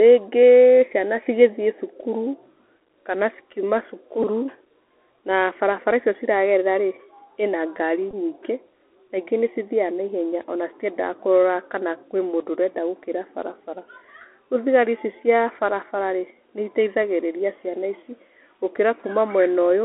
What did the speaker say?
Rĩngĩ ciana cigĩthiĩ cukuru kana cikiuma cukuru na barabara icio ciragerera-rĩ ĩna ngari nyingĩ, na ingĩ nĩcithiaga naihenya ona citiendaga kũrora kana kwĩna mũndũ ũrenda gũkĩra barabara. Rĩu thigari ici cia barabara-rĩ, nĩiteithagĩrĩria ciana ici gũkĩra kuma mwena ũyũ